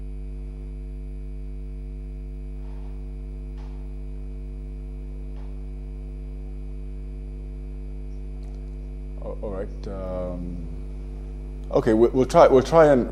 all right. Um, okay, we'll, try. We'll try and